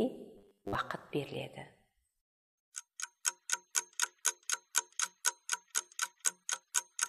уақыт беріледі